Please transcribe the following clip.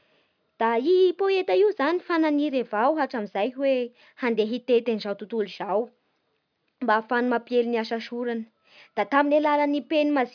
Da io poeta io zany efa naniry avao hatram'izay hoe nadeha titety an'izao tontolo izao mba ahafahany mapieli ny asa sorany Da tamin'ny alalan'ny peno